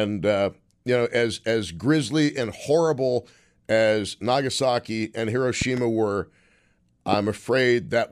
And, uh, you know, as, as grisly and horrible as Nagasaki and Hiroshima were, I'm afraid that